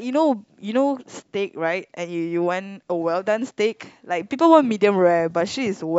you know you know steak right and you want a well done steak like people want medium rare but she is well